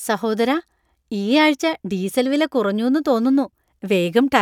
സഹോദരാ, ഈ ആഴ്ച ഡീസൽ വില കുറഞ്ഞുന്നു തോന്നുന്നു. വേഗം